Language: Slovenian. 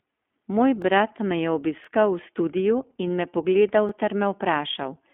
Moj brat me je obiskal v studiu in me pogledal ter me vprašal: